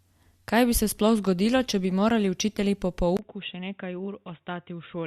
Kaj bi se sploh zgodilo, če bi morali učitelji po pouku še nekaj ur ostati v šoli?